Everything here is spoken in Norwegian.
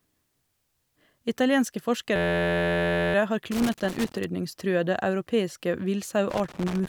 Italienske forskere har klonet den utrydningstruede europeiske villsauarten